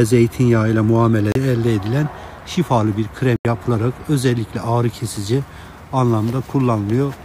zeytinyağı ile muamelede elde edilen şifalı bir krem yapılarak özellikle ağrı kesici anlamda kullanılıyor